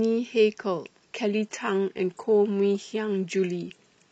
Haykal Kelly Tang and Koh Mui Hiang Julie